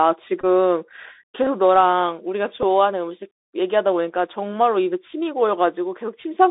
나 지금 계속 너랑 우리가 좋아하는 음식 얘기하다 보니까 정말로 입에 침이 고여가지고 계속 침